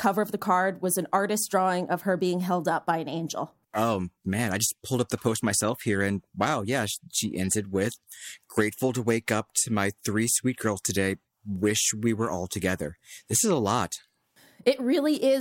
cover of the card was an artist drawing of her being held up by an angel. Oh man, I just pulled up the post myself here and wow, yeah, she ended with grateful to wake up to my three sweet girls today. Wish we were all together. This is a lot. It really is,